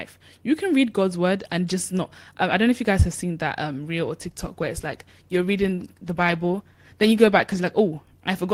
life. You can read God's word and just not. I don't know if you guys have seen that um, reel or TikTok where it's like you're reading the Bible, then you go back because, like, oh, I forgot